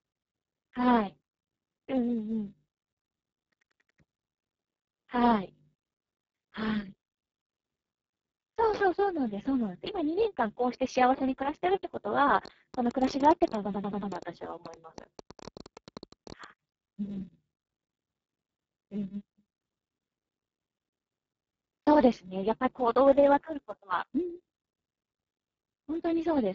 はい。うんうんうん。はい。はい。そうそうそうなんです。そうなんです。今2年間こうして幸せに暮らしてるってことは、この暮らしが合ってたん私は思います。うん。うんそうですね。やっぱり行動でわかることは、うん。本当にそうで